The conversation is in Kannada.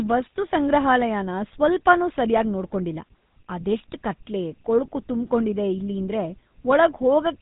ವಸ್ತುಸಂಗ್ರಹಾಲಯನ ಸ್ವಲ್ಪನೂ ಸರ್ಯಾಗ್ ನೋಡ್ಕೊಂಡಿಲ್ಲ, ಅದೆಷ್ಟ್ ಕತ್ಲೆ, ಕೊಳ್ಕು ತುಂಬ್ಕೊಂಡಿದೆ ಇಲ್ಲೀಂದ್ರೆ ಒಳಗ್‌ ಹೋಗಕ್ಕೇ